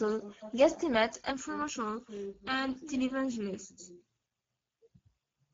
guesstimate, infomercial" and "televangelist.